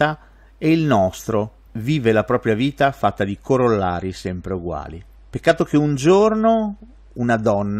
e il nostro, vive la propria vita fatta di corollari sempre uguali. Peccato che un giorno una donna